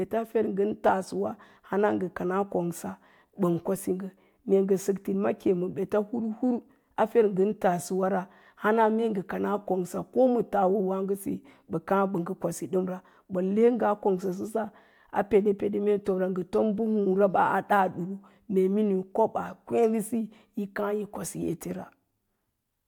ɓets, fer ngən taasəwa hana ngə kanaa kongsa ɓən kwasi ngə. Mee sək timima kek ma bet hurhur a fer u ngən taasewara hana mee ngə kanaa kongsa ko ma taawowáágosiyo ɓə káá ɓə ngə kwasi ɗəmra, bən le ngə a kongse səsa a peɗepeɗe mee tomra ngə to ba húúra ɓa a daaso mee miniu koɓaa kwééresi yi káá yi kwasi etera